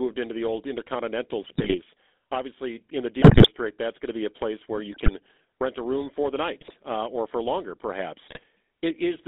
moved into the old Intercontinental space obviously in the Deer District, that's going to be a place where you can rent a room for the night uh, or for longer, perhaps. Is